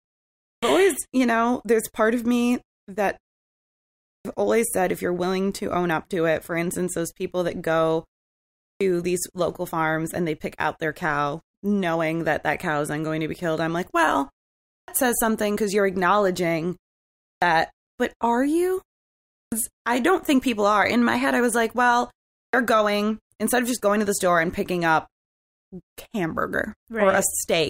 always, you know, there's part of me that always said if you're willing to own up to it, for instance, those people that go to these local farms and they pick out their cow knowing that that cow is then going to be killed, I'm like, well, that says something because you're acknowledging that. But are you? Because I don't think people are. In my head, I was like, well, are going, instead of just going to the store and picking up hamburger right. or a steak,